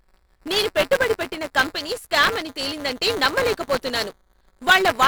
నేను పెట్టుబడి పెట్టిన కంపెనీ స్కామ్ అని తేలిందంటే నమ్మలేకపోతున్నాను. వాళ్ళ